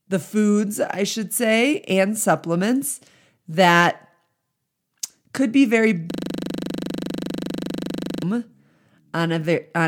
the foods, I should say, and supplements that could be very on a on